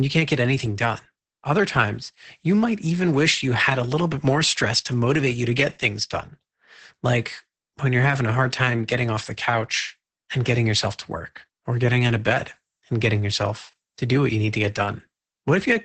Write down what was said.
you can't get anything done. Other times, you might even wish you had a little bit more stress to motivate you to get things done. Like when you're having a hard time getting off the couch and getting yourself to work, or getting out of bed and getting yourself to do what you need to get done. What if you had